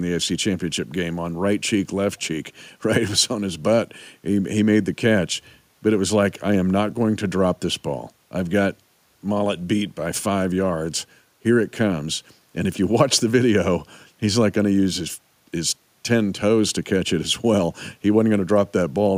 the AFC Championship game on right cheek, left cheek, right. It was on his butt. He he made the catch, but it was like I am not going to drop this ball. I've got Mollet beat by five yards. Here it comes. And if you watch the video, he's like going to use his his ten toes to catch it as well. He wasn't going to drop that ball